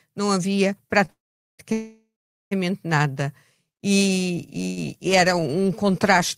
não havia praticamente nada. E, e, era um contraste